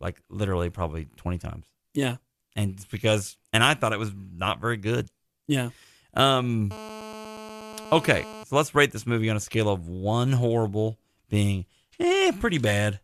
like literally probably 20 times. Yeah. And it's because, and I thought it was not very good. Yeah. Um. Okay, so let's rate this movie on a scale of one horrible being eh, pretty bad